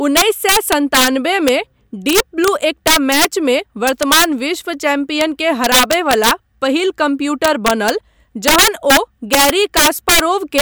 उन्नैस सए सन्तानबे मे डीप ब्लू एकटा मैचमे वर्तमान विश्व चैंपियनकेँ हराबय वला पहिल कंप्यूटर बनल जहन ओ गैरी कास्पारोवकेँ